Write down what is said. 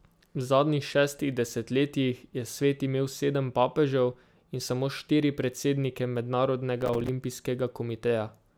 V zadnjih šestih desetletjih je svet imel sedem papežev in samo štiri predsednike Mednarodnega olimpijskega komiteja.